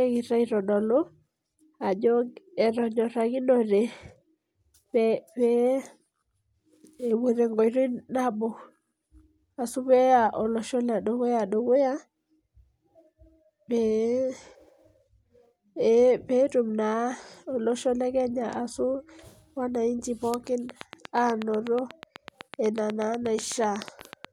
ekira aitodolu, ajo etonyorrakinote pee epuo tenkoitoi nabo. Asu peya olosho ledukuya dukuya, pee petum naa olosho le Kenya asu wananchi pookin anoto ina naa naishaa.